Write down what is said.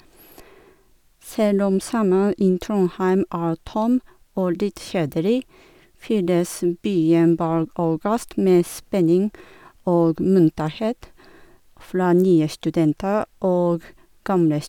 Selv om sommer i Trondheim er tom og litt kjedelig, fylles m byen bare august med spenning og munterhet fra nye studenter og gamle